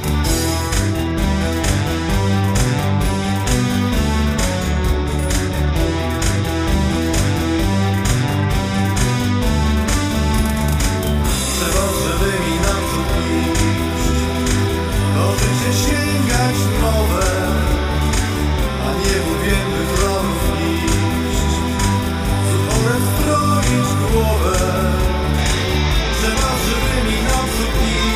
was żywymi naprzód iść.